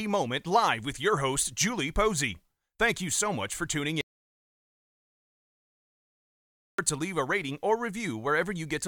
Moment live with your host, Julie Posey. Thank you so much for tuning to leave a rating or review wherever you get to